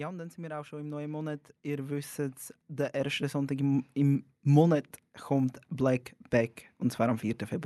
Ja, und dann sind wir auch schon im neuen Monat. Ihr wisst, der erste Sonntag im, im Monat kommt Black Back, und zwar am 4.